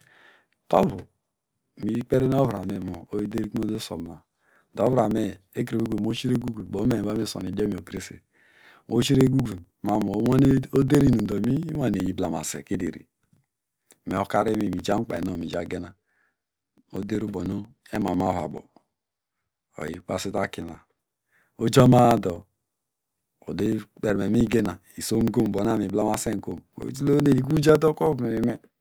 toru, miyi kperi ovrame mamu oyiderkme ude usonma do ovrame ekrevekre moshiregugun bonu mevomu ison idiomiokrese moshregugun mamu oderinum minuomeblemase keder me okarinwe mijamukpaynown mijagena oderbonu emame ovubo oyikpasite aki ojama ado odoykperime miyigena isomkom? Ubona ublemasen kom? Otuleohom ikruyateokrovuminwime.